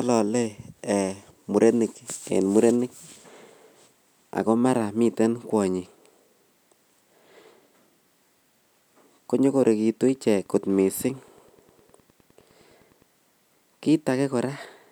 ngolole murenik en murenik ago mara miten kwonyik konyoritun ichek missing kiit age kora